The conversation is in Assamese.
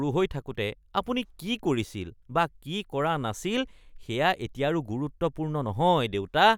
হৈ থাকোঁতে আপুনি কি কৰিছিল বা কি কৰা নাছিল সেয়া এতিয়া আৰু গুৰুত্বপূৰ্ণ নহয়, দেউতা।